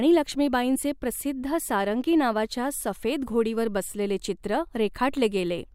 लक्ष्मीबाईंचे प्रसिद्ध सारंगी नावाच्या सफेद घोडीवर बसलेले चित्र रेखाटले गेले.